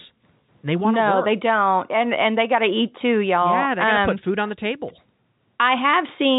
And they want to No, work. they don't. And and they got to eat too, y'all. Yeah, they got to um, put food on the table. I have seen